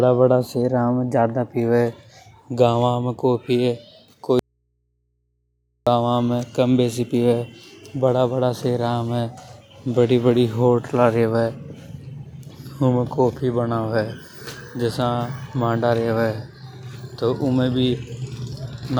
बड़ा सहारा में ज्यादा पीवे, गांव में तो काफी ये कोई बड़ा-बड़ा शहरा में बड़ी-बड़ी होटला रेवे उनमें काफी बनावे। जसा मांडा रेवे उमे भी काफी